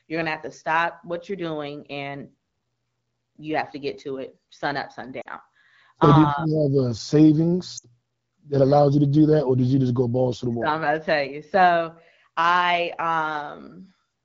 You're going to have to stop what you're doing and you have to get to it sun up, sun down. So um, did you have a savings that allows you to do that, or did you just go balls to the wall? I'm about to tell you. So I um